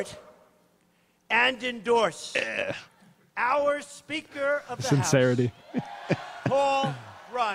and endorse eh. our speaker of the sincerity house, paul Ryan.